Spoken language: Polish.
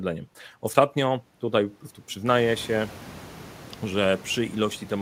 Ostatnio, tutaj tu przyznaję się, że przy ilości